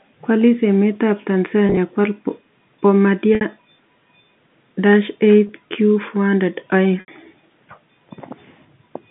Koaliis emet ab Tanzania kwal Bomabardier Dash 8 Q400 aeng�